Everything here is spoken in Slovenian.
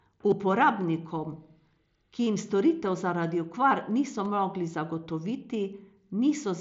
Uporabnikom, ki jim storitev zaradi okvar niso mogli zagotoviti, niso